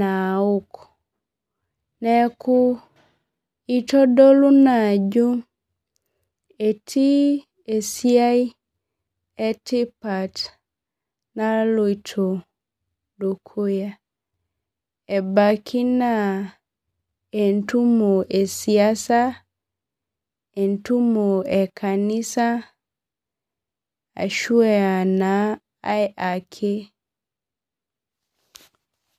naaok neakubitodolu ajo etii esiai etipat naloito dukuya ebaki na entumo esiasa, entumo e kanisa ashu aa kai ake.